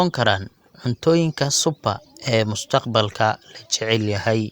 karaan "cuntooyinka super" ee mustaqbalka, la jecel yahay"